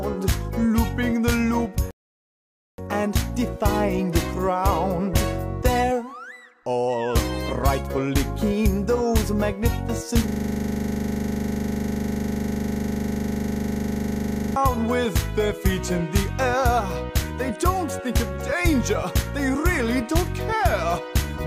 Looping the loop and defying the crown They're all rightfully keen those magnificent down with their feet in the air. They don't think of danger, they really don't care.